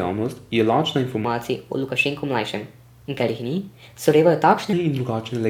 javnost je lačna informacij o Lukašenku mlajšem, in ker jih ni, se rojevajo takšne in drugačne